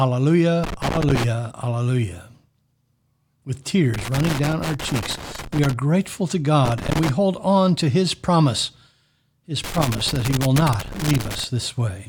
Alleluia, Alleluia, Alleluia. With tears running down our cheeks, we are grateful to God and we hold on to His promise, His promise that He will not leave us this way.